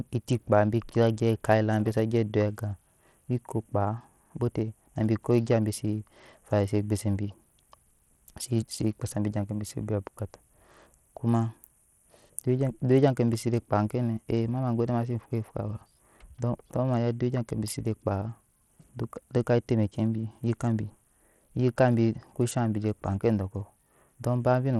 eti kpaa abe za gyɛp ekam e lam abe za gyɛp edoi aga bi ko kpaa nabi ko egya bi se fai se egbuse bisese kpaa sai bi egya ke bi se biya obukata kuma duk egya kebi se biya obukata kuma duk egya kebi sa kpaa ke we ema ma gode ma sene fwa efea baa dan maya duk egy ke bise ze kpaa dukka utemekibi yik ka bi yik kabi kushaŋ bise kaa ke dɔkɔɔ don ba ddi ne